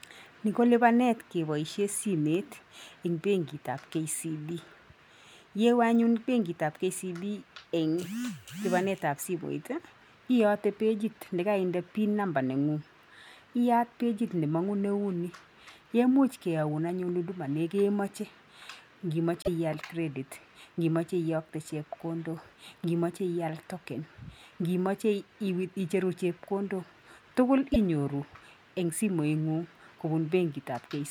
Ni ko lipanet keboisien simet eng' benkitab KCB. Ye iwe anyun benkitab KCB eng' lipanetab simoit, iyote pechit nekainde PIN Number nen'ung'. Iyaat pechit nemong'u neunii kemuuch keyoun anyun huduma nekemoche. Ngimoche ial credit, ngimoche iyokte chepkondok, ngimoche ial token, ngimoche icheruu chepkondok tugul inyoru en simoitng'ung' kobun benkitab